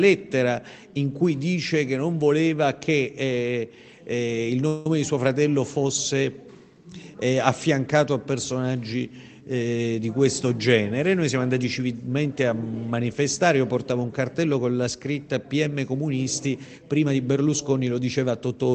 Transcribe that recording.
lettera in cui dice che non voleva che eh, eh, il nome di suo fratello fosse eh, affiancato a personaggi eh, di questo genere. Noi siamo andati civilmente a manifestare, io portavo un cartello con la scritta PM comunisti, prima di Berlusconi lo diceva